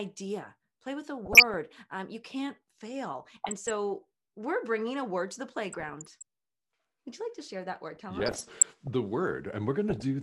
idea, play with a word. Um, you can't fail. And so we're bringing a word to the playground. Would you like to share that word, Tom? Yes, the word. And we're going to do